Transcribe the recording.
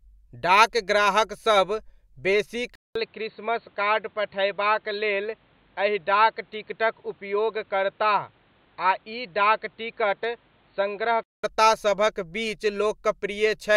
डाक ग्राहकसब बेसीकाल क्रिसमस कार्ड पठयबाक लेल एहि डाक टिकटक उपयोग करताह, आ इ डाक टिकट सङ्ग्रहकर्तासभक बीच लोकप्रिय छै।